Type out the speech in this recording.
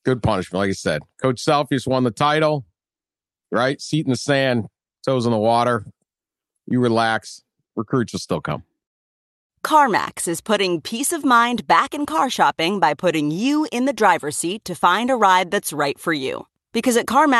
Good punishment, like I said. Coach Selfius won the title, right? Seat in the sand, toes in the water. You relax. Recruits will still come. CarMax is putting peace of mind back in car shopping by putting you in the driver's seat to find a ride that's right for you. Because at